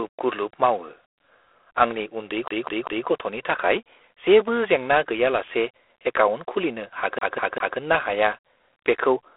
गुरलुब-गुरलुब मावो, आंनि उन्दै गथ'नि थाखाय जेबो जेंना गैयालासे एकाउन्ट खुलिनो हागोन ना हाया, बेखौ